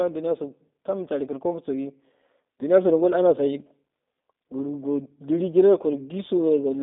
ana duniyaso tamkalu kurkogusow duniya so ngol ahasa yuk ngooso ndolu jire rong jisu yayho goda